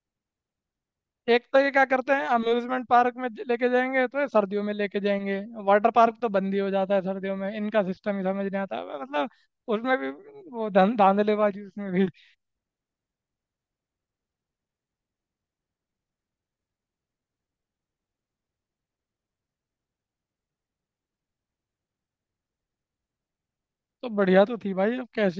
एक तो ये क्या करते हैं अम्यूजमेंट पार्क में लेके जाएंगे तो ये सर्दियों में लेके जाएंगे वाटर पार्क तो बंद ही हो जाता है सर्दियों में इनका सिस्टम ही समझ नहीं आता मैं मतलब उसमें भी वो धां- धांधलेबाजी उसमें भी तो बढ़िया तो थी भाई अब कैसी